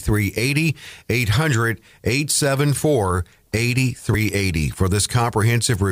8380. 800 874 8380 for this comprehensive